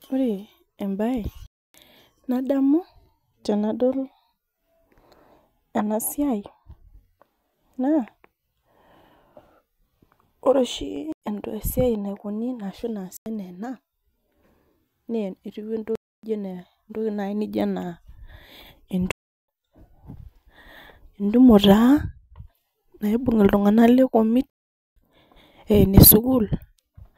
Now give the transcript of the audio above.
ore embae nadamu tenadol ena siai naa, ore oshi esiai naasi ena ena na entoki naijo naji entumo entumo taa, naibung iltungana lekomiti aah enesukul,